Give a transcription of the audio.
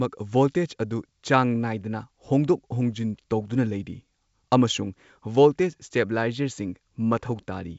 Voltage ꯑꯗꯨ ꯆꯥꯡ ꯅꯥꯏꯗꯅ ꯍꯣꯡꯗꯣꯛ ꯍꯣꯡꯖꯤꯟ ꯇꯧꯗꯨꯅ ꯂꯩꯔꯤ ꯑꯃꯁꯨꯡ ꯚꯣꯜꯇꯦꯖ ꯁ꯭ꯇꯦꯕꯤꯂꯥꯏꯖꯔꯁꯤꯡ ꯃꯊꯧ ꯇꯥꯔꯤ꯫